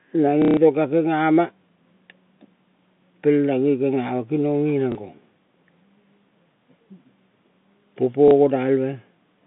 nange tong ka kengama peleng nange kengama kingong nge ong kong tong po gonalve